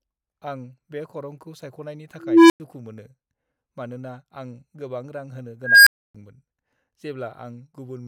आं बे खरंखौ सायख'नायनि दुखु मोनो, मानोना आं गोबां रां होनो जादोंमोन, जेब्ला आं गुबुन